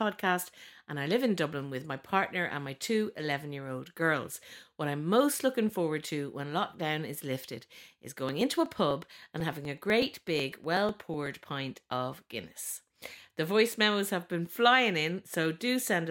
Podcast, and I live in Dublin with my partner and my two 11 year old girls. What I'm most looking forward to when lockdown is lifted is going into a pub and having a great big, well poured pint of Guinness. The voice memos have been flying in, so do send